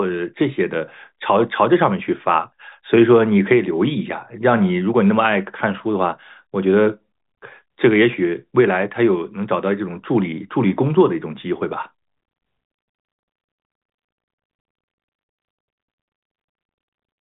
者这些的，朝朝这上面去发。所以说你可以留意一下，让你如果你那么爱看书的话，我觉得这个也许未来他有能找到这种助理助理工作的一种机会吧。